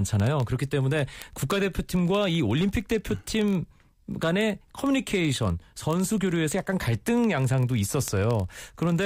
많잖아요. 그렇기 때문에 국가대표팀과 이 올림픽 대표팀 간의 커뮤니케이션, 선수 교류에서 약간 갈등 양상도 있었어요. 그런데